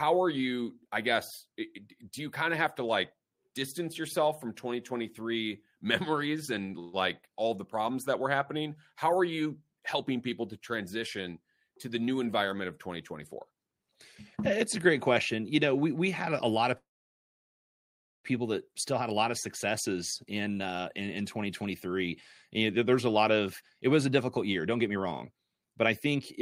how are you? I guess do you kind of have to like distance yourself from 2023 memories and like all the problems that were happening? How are you helping people to transition to the new environment of 2024? It's a great question. You know, we we had a lot of people that still had a lot of successes in uh, in, in 2023. And there's a lot of it was a difficult year. Don't get me wrong, but I think